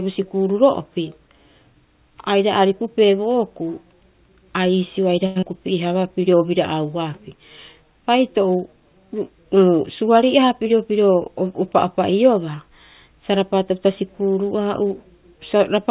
bo sikuururo'opi a aira aripupee bo okuu a iisio aira hukupi'e- haaba pirio obira'auaapi. Paito'u uu, suari'aha pirio piro opa'opa'iobaa sa rapaato pita sikuuru'aha uu, sa